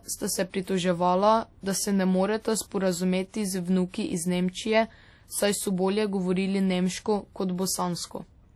sta se pritoževala, da se ne moreta sporazumeti z vnuki iz Nemčije, saj so bolje govorili nemško kot bosansko.